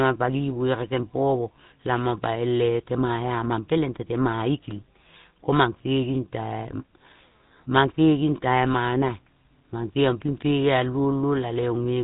pangi buere kempomo lamong pa ele tema ea mang pa tema ikil. Ko mang kenging tai mang kenging tai manaea, mang kengiong ping pengeal luoluol leong nge